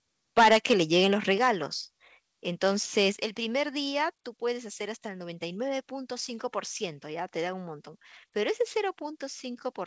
para que le lleguen los regalos. Entonces, el primer día tú puedes hacer hasta el noventa y nueve punto cinco por ciento, ya te da un montón. Pero ese cero punto cinco por